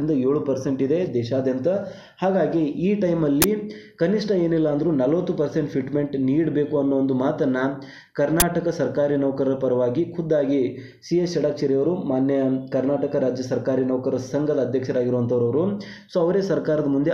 ಏಳು ಪರ್ಸೆಂಟ್ ಇದೆ ದೇಶಾದ್ಯಂತ ಹಾಗಾಗಿ ಈ ಟೈಮಲ್ಲಿ ಕನಿಷ್ಠ ಏನಿಲ್ಲ ಅಂದರೂ ನಲವತ್ತು ಪರ್ಸೆಂಟ್ ಫಿಟ್ಮೆಂಟ್ ನೀಡಬೇಕು ಅನ್ನೋ ಒಂದು ಮಾತನ್ನು ಕರ್ನಾಟಕ ಸರ್ಕಾರಿ ನೌಕರರ ಪರವಾಗಿ ಖುದ್ದಾಗಿ ಸಿ ಎಸ್ ಷಡಾಕ್ಷರಿಯವರು ಮಾನ್ಯ ಕರ್ನಾಟಕ ರಾಜ್ಯ ಸರ್ಕಾರಿ ನೌಕರರ ಸಂಘದ ಅಧ್ಯಕ್ಷರಾಗಿರುವಂಥವ್ರವರು ಸೊ ಅವರೇ ಸರ್ಕಾರದ ಮುಂದೆ